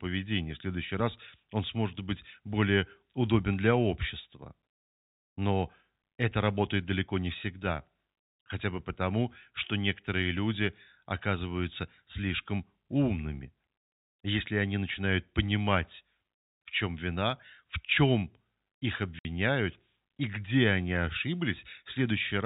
поведение, в следующий раз он сможет быть более удобен для общества. Но это работает далеко не всегда, хотя бы потому, что некоторые люди оказываются слишком умными. Если они начинают понимать, в чем вина, в чем их обвиняют и где они ошиблись, в следующий